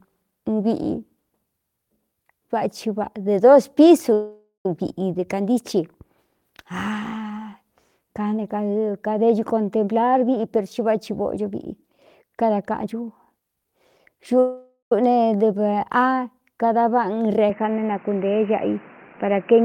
viꞌi váꞌchi vaꞌa dɨ dospísu viꞌi dɨ kāntíchi a kane aɨkāde ñu kontenplar viꞌi per i váꞌchi vóꞌco viꞌi kada kaꞌan cú ñuꞌu ne dɨv a kada váꞌa ɨn reja né nakunteé xaꞌa i para ke ña kɨꞌvi tina